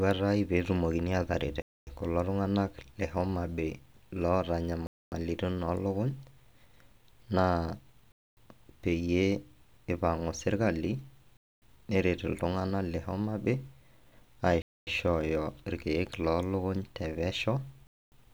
enduata ai petumokini ataret kulo tung'anak le Homabay loota nyamalitin olukuny, naa peyie ipang'u sirkali, neret iltung'anak le Homabay, aishooyo irkeek lolukuny tepesho,